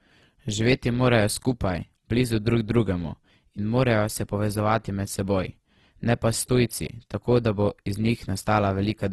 Živeti morajo skupaj, blizu drug drugemu, in morajo se povezovati med seboj, ne pa s tujci, tako da bo iz njih nastala velika